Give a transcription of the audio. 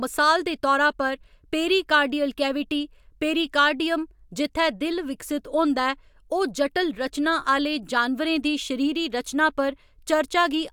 मसाल दे तौरा पर, पेरिकार्डियल कैविटी, पेरिकार्डियम, जित्थै दिल विकसत होंदा ऐ, ओह्‌‌ जटल रचनां आह्‌‌‌ले जानवरें दी शरीरी रचना पर चर्चा गी